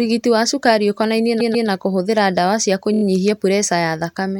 Urigiti wa cukari ũkonainie na kũhũthĩra ndawa cia kũnyihia puresa ya thakame.